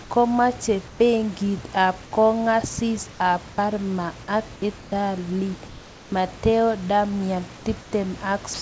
komache Beki ab kongasis ab Parma ak Itali Matteo Darmian, 29.